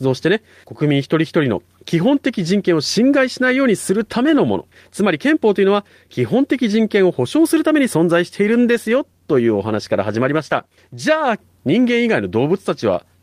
動してね国民一人一人の基本的人権を侵害しないようにするためのものつまり憲法というのは基本的人権を保障するために存在しているんですよというお話から始まりましたじゃあ人間以外の動物たちは